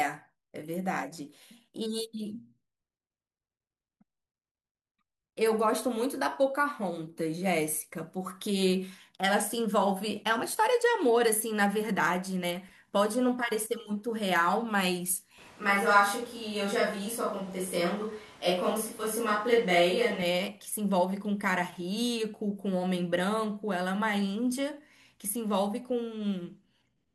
é verdade. E eu gosto muito da Pocahontas, Jéssica, porque ela se envolve. É uma história de amor, assim, na verdade, né? Pode não parecer muito real, mas, mas eu acho que eu já vi isso acontecendo. É como se fosse uma plebeia, né? Que se envolve com um cara rico, com um homem branco. Ela é uma índia que se envolve com